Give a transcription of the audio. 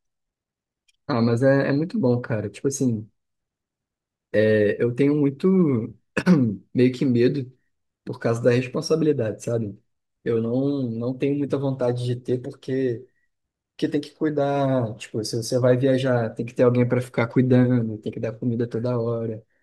Ah, mas é, é muito bom, cara. Tipo assim, é, eu tenho muito meio que medo por causa da responsabilidade, sabe? Eu não, não tenho muita vontade de ter porque, porque tem que cuidar. Tipo, se você vai viajar, tem que ter alguém para ficar cuidando, tem que dar comida toda hora.